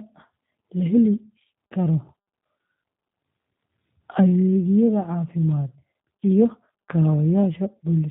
la heli karo, adeegyada caafimaad, iyo kaabayaasha